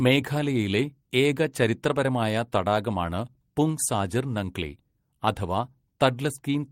മേഘാലയയിലെ ഏക ചരിത്രപരമായ തടാകമാണ് പുങ് സാജർ നംഗ്ലി അഥവാ തഡ്ലസ്കീൻ